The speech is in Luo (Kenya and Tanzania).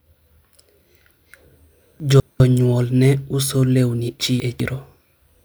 jonyuol ne uso lewni e chiro